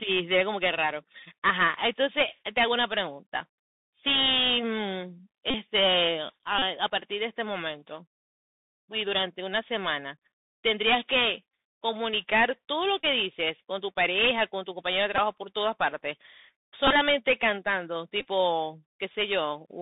Sí, sería como que raro. Ajá, entonces te hago una pregunta. Si, mm, este, a, a partir de este momento y durante una semana, tendrías que comunicar todo lo que dices con tu pareja, con tu compañero de trabajo por todas partes, solamente cantando, tipo, qué sé yo,